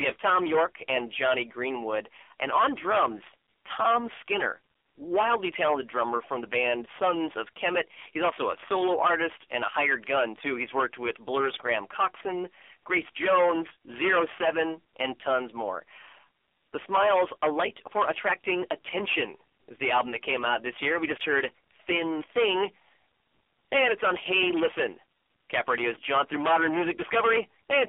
have Thom Yorke and Jonny Greenwood. And on drums, Tom Skinner, wildly talented drummer from the band Sons of Kemet. He's also a solo artist and a hired gun, too. He's worked with Blur's Graham Coxon, Grace Jones, Zero Seven, and tons more. The smile's a light for attracting attention is the album that came out this year. We just heard Thin Thing, and it's on Hey Listen. Cap Radio's jaunt through modern music discovery and